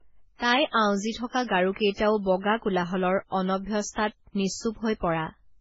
তাই আঁউজি থকা গাৰুকেইটাও বগা কোলাহলৰ অনভ্যস্তাত নিশ্চুপ হৈ পৰা